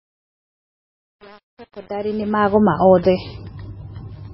Arimũ a cukuru ya cekondarĩ nĩ magoma othe.